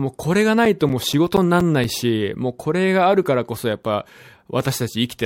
もうこれがないともう仕事になんないし、もうこれがあるからこそやっぱ私たち生きて